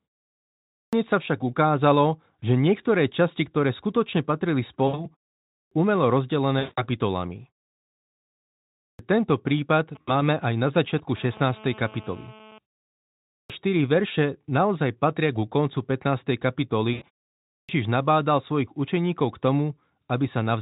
Nakoniec sa však ukázalo, že niektoré časti, ktoré skutočne patrili spolu, umelo rozdelené kapitolami. tento prípad máme aj na začiatku 16. kapitoly. štyri verše naozaj patria ku koncu 15. kapitoly, Ježiš nabádal svojich učeníkov k tomu, aby sa